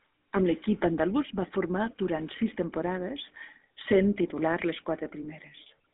Amb l'equip andalús va formar durant sis temporades, sent titular les quatre primeres.